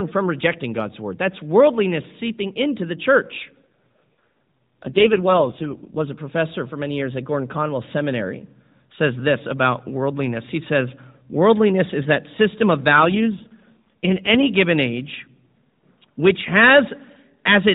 from rejecting God's word. That's worldliness seeping into the church. Uh, David Wells, who was a professor for many years at Gordon Conwell Seminary, says this about worldliness. He says, Worldliness is that system of values in any given age which has as its